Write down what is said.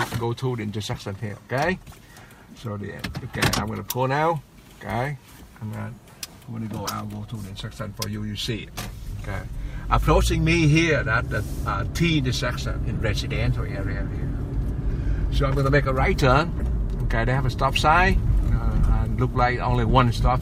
go through the intersection here, okay? So the, okay, I'm gonna pull now, okay? And then I'm gonna go, I'll go to the section for you, you see it, okay? Approaching me here, that the uh, T intersection in residential area here. So I'm gonna make a right turn, okay? They have a stop sign, uh, and look like only one stop